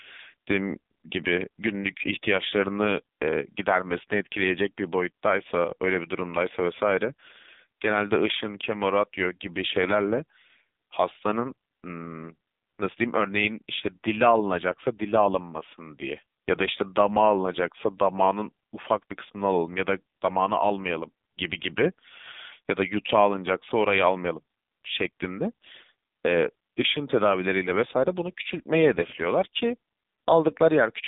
dediğim gibi günlük ihtiyaçlarını e, gidermesini etkileyecek bir boyuttaysa öyle bir durumdaysa vesaire genelde ışın, kemoradyo gibi şeylerle hastanın hmm, nasıl diyeyim örneğin işte dili alınacaksa dili alınmasın diye ya da işte damağı alınacaksa damağının ufak bir kısmını alalım ya da damağını almayalım gibi gibi ya da yutağı alınacaksa orayı almayalım şeklinde e, ışın tedavileriyle vesaire bunu küçültmeyi hedefliyorlar ki aldıkları yer küçük